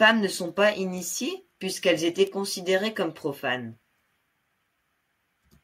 femmes ne sont pas initiées puisqu’elles étaient considérées comme profanes.